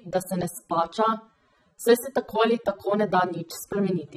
da se ne splača, saj se tako ali tako ne da nič spremeniti.